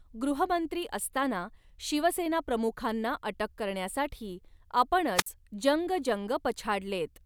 गृहमंत्री असताना शिवसेनाप्रमुखांना अटक करण्यासाठी आपणच जंगजंग पछाडलेत.